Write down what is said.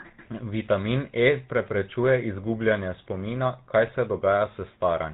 Vitamin E preprečuje izgubljanje spomina, kar se dogaja s staranjem.